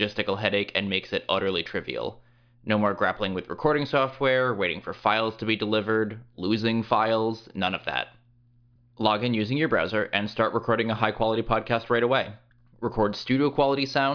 logistical headache and makes it utterly trivial. No more grappling with recording software, waiting for files to be delivered, losing files, none of that. Log in using your browser and start recording a high quality podcast right away. Record studio quality sound